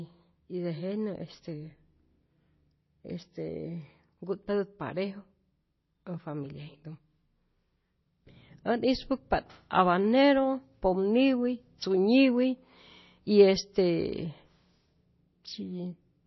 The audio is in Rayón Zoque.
y tejenä este este nku'tpatät parejo, todo familiaji'knhtumä, ät ispäkpa't abanero, pomniwi, tzunyiwi, y este y es